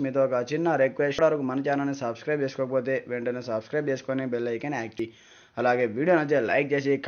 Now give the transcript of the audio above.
మీతో ఒక చిన్న రిక్వెస్ట్ ఇప్పటివరకు మన ఛానల్ని సబ్స్క్రైబ్ చేసుకోకపోతే వెంటనే సబ్స్క్రైబ్ చేసుకొని బెల్ ఐకాన్ యాక్టివేట్ అలాగే వీడియో నచ్చే లైక్ చేసి